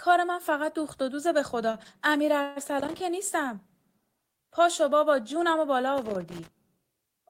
کار من فقط دوخت و دوزه به خدا امیر ارسلان که نیستم. پاشو بابا جونم و بالا آوردی.